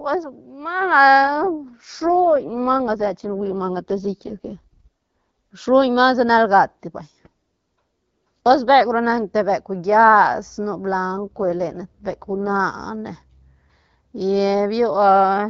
pues rsuñ manga se chin rui manga te site que rsuñ manga se nal gati vay osh beuk re nac ne te beuk llas nu blaun cue lene beuk huane y bioa